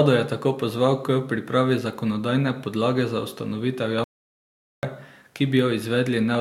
je tako pozval k pripravi zakonodajne podlage za ustanovitev ki bi jo izvedli